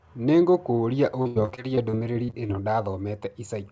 Nĩ ngũkũũria ũnjokerie ndũmĩrĩri ĩno ndathomete ica